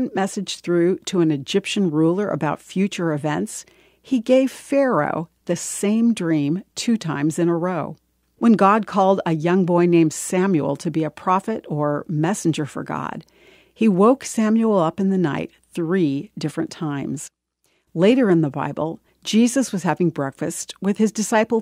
message through to an Egyptian ruler about future events, he gave Pharaoh the same dream two times in a row. When God called a young boy named Samuel to be a prophet or messenger for God, he woke Samuel up in the night three different times. Later in the Bible, Jesus was having breakfast with his disciple